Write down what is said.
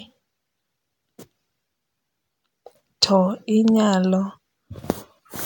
to inyalo